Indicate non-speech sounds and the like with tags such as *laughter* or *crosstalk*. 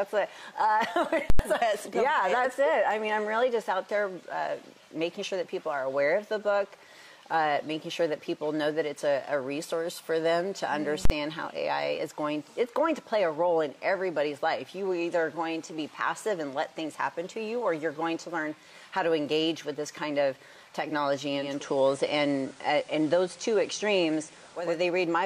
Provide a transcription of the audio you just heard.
uh, *laughs* it. Uh, that's yeah, that's it. I mean, I'm really just out there uh, making sure that people are aware of the book uh, making sure that people know that it's a, a resource for them to mm-hmm. understand how AI is going. It's going to play a role in everybody's life. You are either going to be passive and let things happen to you, or you're going to learn how to engage with this kind of technology and tools. And uh, and those two extremes, whether they read my